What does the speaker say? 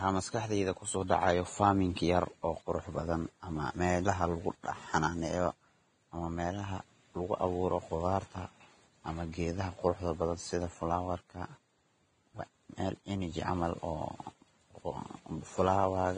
maskadeyd kuso daacayo Farming yar oo qurux badan ama melaha lagu hananeyo ama melaha lagu abuuro qudarta ama gedaha quruxda badan sidha Flower ka mel Energy camal Flower